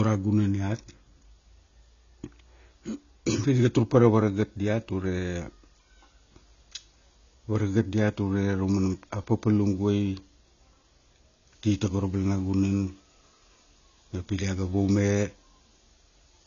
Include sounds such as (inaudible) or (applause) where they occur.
ra gunan iat, (noise) pi dirga tur pa ra varagat diat ure, varagat diat ure ra umana, a papalum guai ati tago ra balana gunan, ma pi diaga vaume,